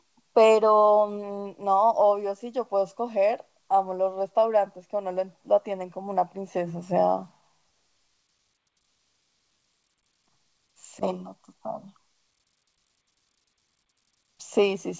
Pero mm, no, obvio, si yo puedo escoger, amo los restaurantes que a uno lo, lo atienden como una princesa. O sea, sí, no, total. Sí, sí,